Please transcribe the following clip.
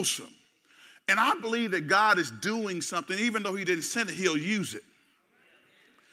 awesome, and I believe that God is doing something, even though He didn't send it, He'll use it.